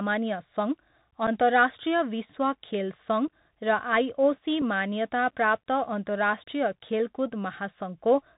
सामान्य सङ्घ, अन्तर्राष्ट्रिय विश्व खेल सङ्घ र आइओसी मान्यता प्राप्त अन्तर्राष्ट्रिय खेलकुद महासङ्घको